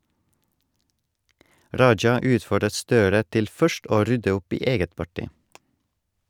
Raja utfordret Støre til først å rydde opp i eget parti.